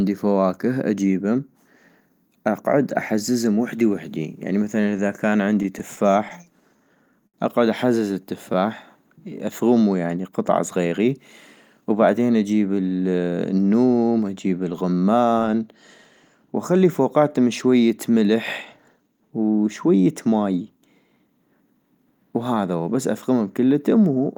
عندي فواكه اجيبم - اقعد احززم وحدي وحدي، يعني مثلا اذا كان عندي تفاح، اقعد احزز التفاح، اثغمو يعني قطع زغيغي، وبعدين اجيب النووم اجيب الغمان، واخلي فوقاتم شوية ملح وشوية ماي وهذوا، بس اثغمم كلتم